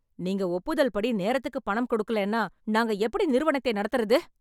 நீங்க ஒப்புதல் படி நேரத்துக்கு பணம் கொடுக்கலேன்னா நாங்க எப்படி நிறுவனத்தை நடத்துறது!